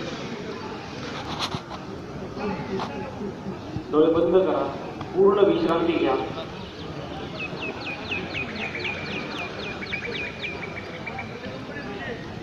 डोळे बंद करा पूर्ण विश्रांती घ्या